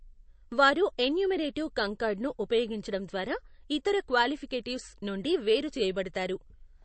వారు ఎన్యూమరేటివ్ కంకార్డ్ను ఉపయోగించడం ద్వారా ఇతర క్వాలిఫికేటివ్స్ నుండి వేరు చేయబడతారు.